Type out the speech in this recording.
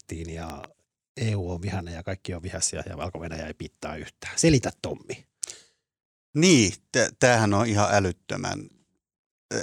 ja EU on vihane ja kaikki on vihaisia ja valko ei pitää yhtään. Selitä Tommi. Niin, tämähän on ihan älyttömän,